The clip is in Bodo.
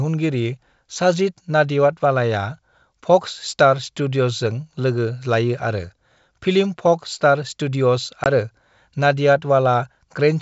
दिहुनगिरि साजिद नाडियाडवालाया फ'क्स स्टार स्टूडिय'जजों लोगो लायो आरो फिल्म फ'क्स स्टार स्टूडिय'ज आरो नाडियाडवाला ग्रैंडसन